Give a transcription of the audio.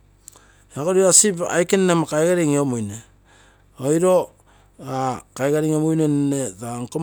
leadership aike nne ama kaigarei in iomuine, oiio nne roi